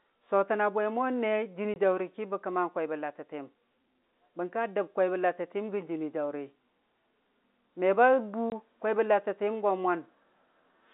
sotəna bwe mone jɨnii jaʊri ki bə kəma kwai bə latəti yəm, bəng ka dəb kwai bə latəti yəm gən jɨnii jaʊri, me ba bu kwai bə latətiyəm go mwan,